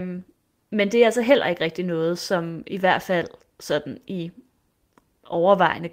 men det er altså heller ikke rigtig noget, som i hvert fald sådan i overvejende